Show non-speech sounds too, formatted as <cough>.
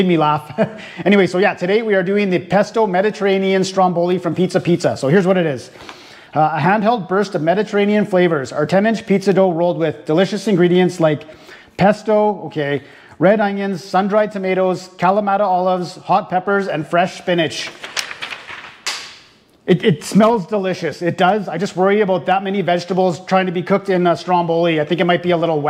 me laugh. <laughs> anyway, so yeah, today we are doing the pesto Mediterranean stromboli from Pizza Pizza. So here's what it is. Uh, a handheld burst of Mediterranean flavors, our 10 inch pizza dough rolled with delicious ingredients like pesto, okay, red onions, sun dried tomatoes, Kalamata olives, hot peppers, and fresh spinach. It, it, smells delicious. It does. I just worry about that many vegetables trying to be cooked in a stromboli. I think it might be a little